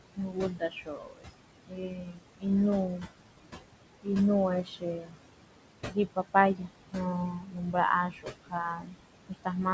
Nu̱gúdaxo̱ꞌ inúu exe̱, rí papálla̱, nu̱mbraꞌááxo̱ꞌ ikhaa nu̱xta̱jmááxo̱ꞌ,